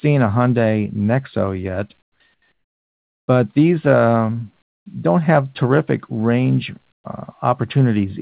seen a Hyundai Nexo yet, but these um, don't have terrific range uh, opportunities